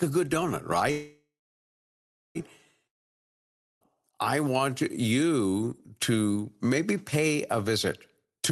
a good donut, right? I want you to maybe pay a visit to